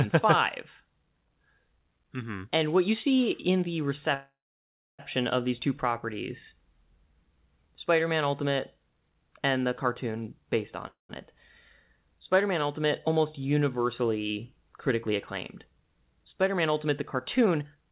mm-hmm. And what you see in the reception of these two properties, Spider-Man Ultimate and the cartoon based on it, Spider-Man Ultimate almost universally critically acclaimed. Spider-Man Ultimate the cartoon